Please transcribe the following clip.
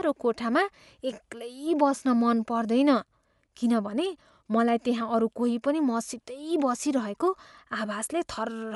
कोठामा एक्लै बस्न मन पर्दैन किनभने मलाई त्यहाँ अरू कोही पनि मसितै बसिरहेको आभासले थरहरी